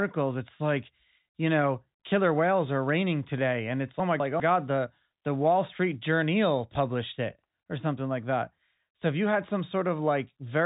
articles it's like you know killer whales are raining today and it's like oh my god the the wall street journal published it or something like that so if you had some sort of like